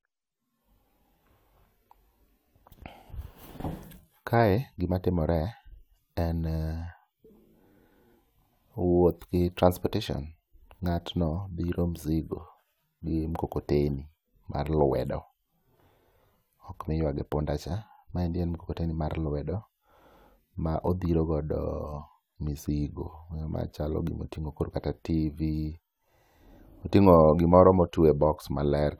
Kae gima timore en wuoth gi transportation. Ng'atno dhiro mzigo gi mkokoteni mar lwedo ok miywa gi punda cha. Maendi en mkokoteni mar lwedo ma odhiro godo misigo. Onyalo mana chalo gimoting'o koro kata TV, oting'o gimoro motwe e boks maler